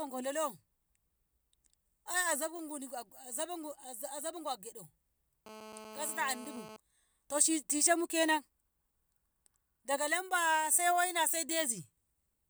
zugonko lolo? ai azaf- a zafi guni- a zafi go a gyadau kauso ta andibu to tishemmu kenan daga lamba saina waina sai dezi